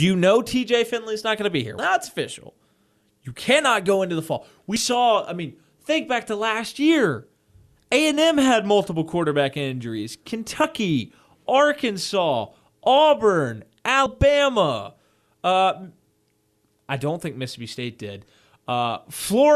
you know TJ Finley's not going to be here. now it's official. You cannot go into the fall. We saw, I mean, think back to last year. A&M had multiple quarterback injuries. Kentucky, Arkansas, Auburn, Alabama. Uh, I don't think Mississippi State did. Uh, Florida.